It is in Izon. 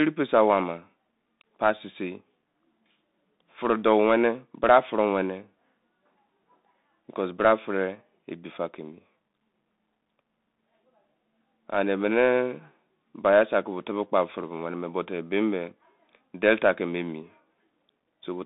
po su awon ama pa sei sei fere dou wene bra fa kpo fere doh wene bra fere ebi fa ke mi emene bayelsa ke kebesbili fare he wene e be men delta ke emimi so me